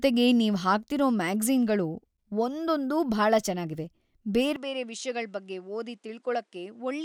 ಜೊತೆಗೆ ನೀವ್‌ ಹಾಕ್ತಿರೋ ಮ್ಯಾಗಜೀ಼ನ್‌ಗಳು ಒಂದೊಂದೂ ಭಾಳ ಚೆನಾಗಿವೆ. ಬೇರ್ಬೇರೆ ವಿಷ್ಯಗಳ್‌ ಬಗ್ಗೆ ಓದಿ ತಿಳ್ಕೊಳಕ್ಕೆ ಒಳ್ಳೆ